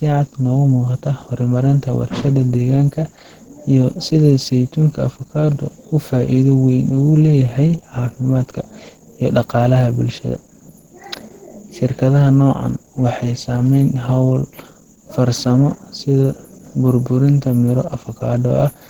si cad noogu muuqata horumarinta warshadaha deegaanka iyo sida saytuunka avocado uu faa’iido weyn ugu leeyahay caafimaadka iyo dhaqaalaha bulshada. Shirkadaha nuucan ah waxay sameeyaan hawlo farsamo sida burburinta miro avocado ah,